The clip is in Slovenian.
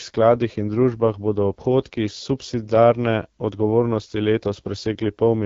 skladih in družbah bodo odhodki iz subsidiarne odgovornosti letos presegli pol